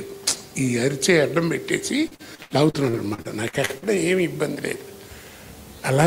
ఈ అరిచే అడ్డం పెట్టేసి లాగుతున్నాడు అనమాట నాకు ఎక్కడ ఏమి ఇబ్బంది లేదు అలాగా